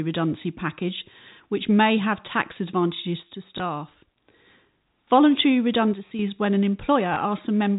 redundancy package which may have tax advantages to staff. Voluntary redundancies when an employer asks a member